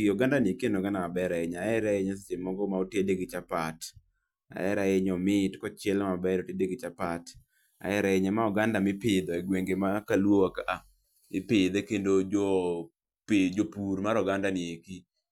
oganda kendo en oganda ma ber ahinya ahere ahinya seche moko ma otede gi chapat ahere ahinya bomit ka ochiele ma ber ma otede gi chapat ahere ahinya. Ma oganda mi ipidho e gwenfge ma kaluo wa kaa ipidhe kendo jopur mar oganda ni eki